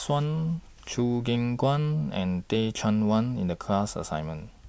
Suan Choo Keng Kwang and Teh Cheang Wan in The class assignment